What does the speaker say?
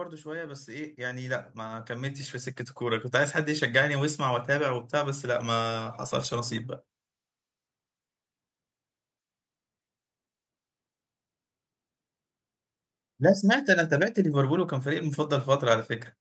برضو شوية بس ايه يعني لا ما كملتش في سكة الكورة كنت عايز حد يشجعني ويسمع واتابع وبتاع بس لا ما حصلش نصيب بقى لا سمعت انا تابعت ليفربول وكان فريق المفضل فترة على فكرة